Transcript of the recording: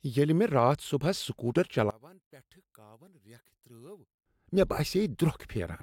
ییٚلہ مےٚ راتھ صبحس سکوٹر چلاوان پیٹھہٕ كاون ریٛكھ ترٲوو، مے باسییہِ دروكھ پھیران۔